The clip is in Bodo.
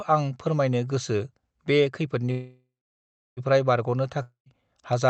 आं फोरमायनो गोसो बे खैफोरनिफ्राय बारगनो